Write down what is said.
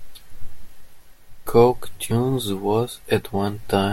Coke Tunes was, at one time,